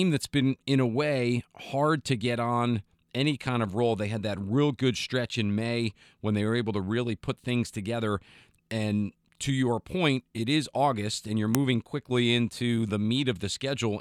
that's been, in a way, hard to get on any kind of roll. They had that real good stretch in May when they were able to really put things together. And to your point, it is August and you're moving quickly into the meat of the schedule